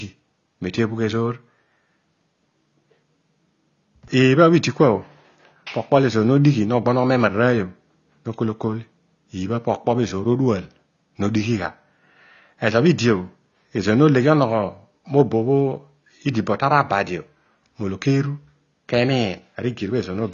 dighi mediebhugh ezor ubha bhi idikua bho po okpo bho ezoor no dighi mediebhugh ezor ubha bhi idikua bho po okpo bho ezoor nodighi nogba no nogho me mararoiy o no. kol kua ibha pokpo lo ezor no dighi gha ezor bho mobobho idigha tara abadio molo